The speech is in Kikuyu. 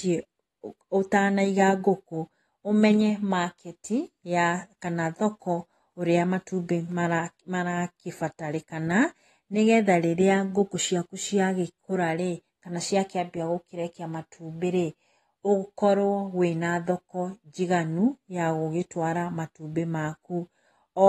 ũtanaiga ngũkũ ũmenye market ya kana thoko ya kũrĩa matumbĩ maragĩbatarĩkana nĩ getha rĩrĩa ngũkũ ciaku cia gĩkũra-rĩ kana ciakĩnjia kũrekia matumbĩ-rĩ, ũkorwo wĩna thoko njiganu ya gũgĩtwara matumbĩ maku.